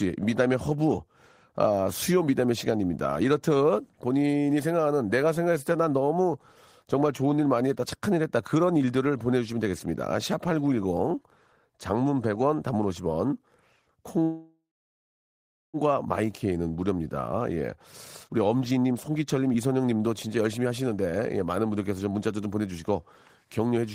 미담의 허브, 아, 수요 미담의 시간입니다. 이렇듯 본인이 생각하는 내가 생각했을 때 난 너무 정말 좋은 일 많이 했다, 착한 일 했다 그런 일들을 보내주시면 되겠습니다. 샵8910 장문 100원, 단문 50원 콩과 마이케이는 무료입니다. 예. 우리 엄지님, 송기철님, 이선영님도 진짜 열심히 하시는데 예, 많은 분들께서 좀 문자도 좀 보내주시고 격려해